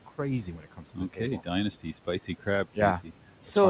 crazy when it comes to the okay, table. Okay, Dynasty spicy crab, Casey. Yeah. So,